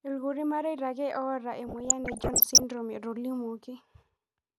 Ikutii mareita ake lota emoyian e jones syndrome etolimuoki.